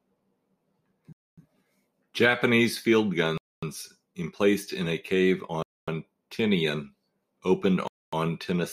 Japanese field guns, emplaced in a cave on Tinian, opened on "Tennessee".